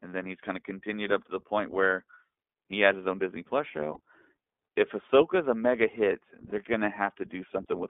And then he's kind of continued up to the point where he has his own Disney Plus show if is a mega hit, they're gonna have to do something with